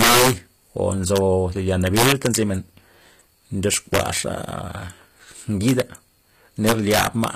naley o nzo zi yal nabilta nzimen, ndoxkuaxa ngida' ner lyabma'